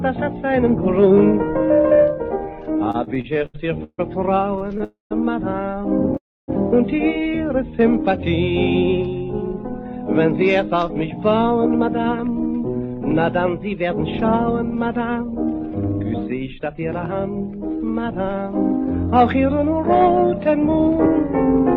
das hat seinen Grund. Hab ich erst ihr Vertrauen, madame, und ihre Sympathie. Wenn sie erst auf mich bauen, madame, na dann, sie werden schauen, madame, küsse ich statt ihrer Hand, madame, auch ihren roten Mund.